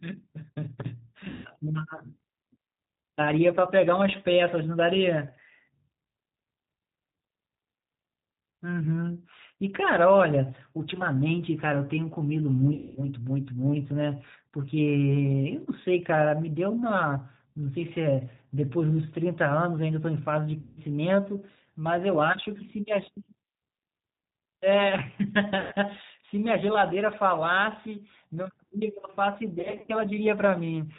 Daria pra pegar umas peças, não daria? Uhum. E cara, olha, ultimamente, cara, eu tenho comido muito, muito, muito, muito, né? Porque eu não sei, cara, me deu uma, não sei se é depois dos 30 anos, ainda tô em fase de crescimento, mas eu acho que se minha, é, se minha geladeira falasse, meu amigo, eu não faço ideia do que ela diria pra mim.